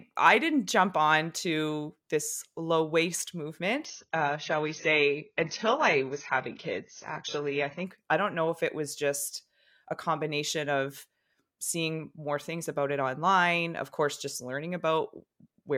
I didn't jump on to this low waste movement, uh, shall we say, until I was having kids. Actually, I think I don't know if it was just a combination of seeing more things about it online, of course, just learning about where